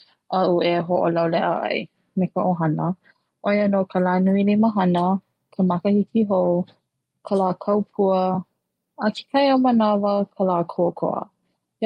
aʻu e hoʻolauleʻa ai me ka ʻohana ʻoia no ka la nui limahana, ka makahiki hou, ka lā kau pua a kekahi o nā manawa la lā kuʻokoʻa he